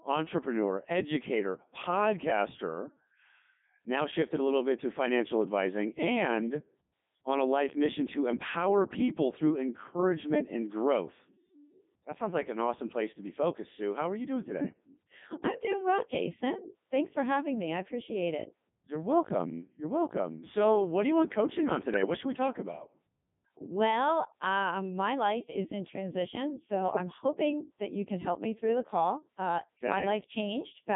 entrepreneur, educator, podcaster, now shifted a little bit to financial advising and on a life mission to empower people through encouragement and growth. That sounds like an awesome place to be focused, Sue. How are you doing today? I'm doing well, Jason. Thanks for having me. I appreciate it. You're welcome. You're welcome. So, what do you want coaching on today? What should we talk about? Well, uh, my life is in transition. So I'm hoping that you can help me through the call. Uh, okay. My life changed